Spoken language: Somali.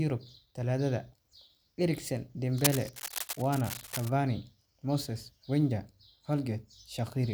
Yurub Talaadada : Eriksen, Dembele, Werner, Cavani, Moses, Wenger, Holgate, Shaqiri